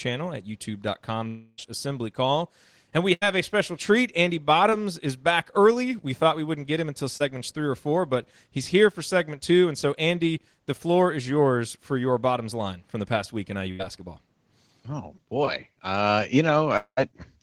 channel at youtube.com assembly call. And we have a special treat. Andy Bottoms is back early. We thought we wouldn't get him until segments three or four, but he's here for segment two. And so, Andy, the floor is yours for your Bottoms line from the past week in IU basketball. Oh boy, uh, you know I, I